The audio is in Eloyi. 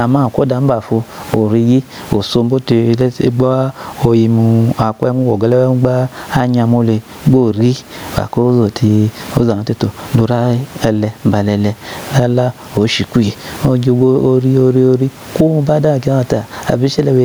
ama kwoda ubafo onyi osobo te gba oyi mu aku ɔgele wɔyɔ gba anya mo le gbori akweyi ozɔte ozaøate tø buri ele mbala ele, lala ishi kuyi ogui bgori ori kwo mo gba adawukiyo azate abishi ele